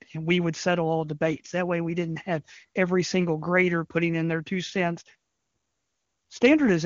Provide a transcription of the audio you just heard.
and we would settle all debates. That way, we didn't have every single grader putting in their two cents. Standardization